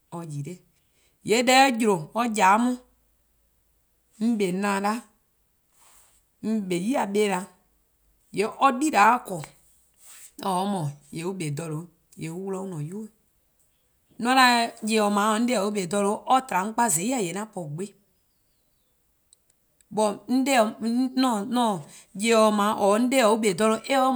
or yi 'noror'. :yee' deh or 'yle-a 'de :or 'ya 'de 'on, 'on kpa 'o :na 'da, 'on 'kpa 'o 'yi beh 'da, :yee' or-: yibeor: or :korn-a or :ne or mor-: :yee' 'on 'kpa :dha :due' :yee' on 'wluh :an-' 'nynuu: 'weh. :mor 'on 'da nyor-kpalu :dao' or :ne 'on 'de-' on 'kpa-' :dha or tba 'on :zai' :yee' 'an 'tmo sih. jorwor: nyor-kpalu or-: 'on 'de-: on 'kpa-a :dha :due' eh :se or :mor or se 'on 'wluh. :yee' deh